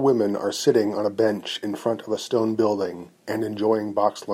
women are sitting on a bench in front of a stone building and enjoying box